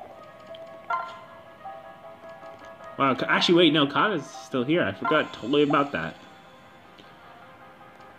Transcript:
Wow, actually, wait, no, Kana's still here. I forgot totally about that.